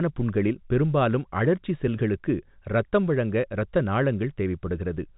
புண்களில் பெரும்பாலும் அழற்சி செல்களுக்கு இரத்தம் வழங்க இரத்த நாளங்கள் தேவைப்படுகிறது.